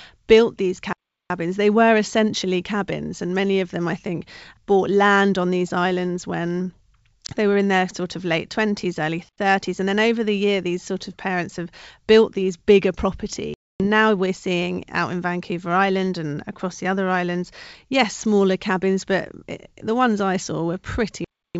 built these cabins, they were essentially cabins, and many of them I think bought land on these islands when they were in their sort of late 20s, early 30s. And then over the year, these sort of parents have built these bigger properties. And now we're seeing out in Vancouver Island and across the other islands, yes, smaller cabins, but eh, the ones I saw were pretty